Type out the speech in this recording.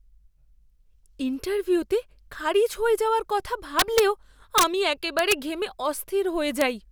ইন্টারভিউতে খারিজ হয়ে যাওয়ার কথা ভাবলেও আমি একেবারে ঘেমে অস্থির হয়ে যাই।